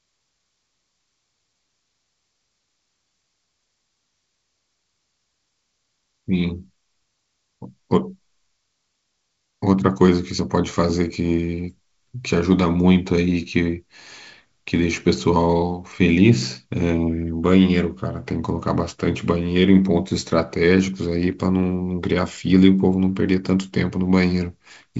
Sim. O- Outra coisa que você pode fazer que, que ajuda muito aí, que, que deixa o pessoal feliz, é banheiro, cara. Tem que colocar bastante banheiro em pontos estratégicos aí para não criar fila e o povo não perder tanto tempo no banheiro e